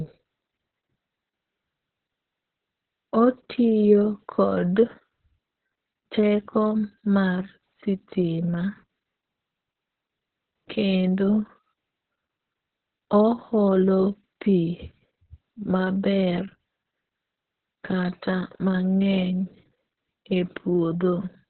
Otiyo kod teko mar sitima kendo o holo pi maber kata mang'eny e puodho.